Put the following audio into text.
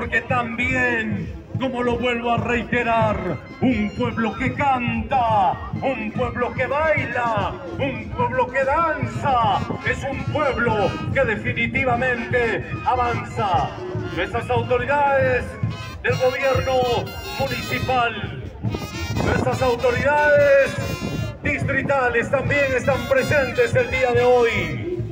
porque también, como lo vuelvo a reiterar, un pueblo que canta, un pueblo que baila, un pueblo que danza, es un pueblo que definitivamente avanza. Nuestras autoridades del gobierno municipal, nuestras autoridades distritales también están presentes el día de hoy